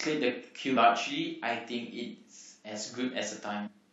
cleared the queue largely I think it's as good as a time